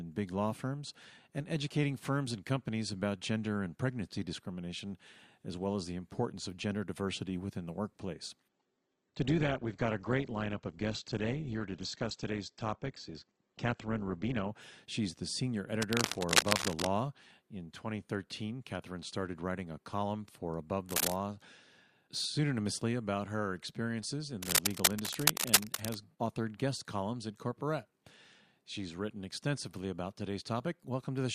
in big law firms, and educating firms and companies about gender and pregnancy discrimination, as well as the importance of gender diversity within the workplace. To do that, we've got a great lineup of guests today. Here to discuss today's topics is Kathryn Rubino. She's the senior editor for Above the Law. In 2013, Kathryn started writing a column for Above the Law pseudonymously about her experiences in the legal industry and has authored guest columns at Corporette. She's written extensively about today's topic. Welcome to the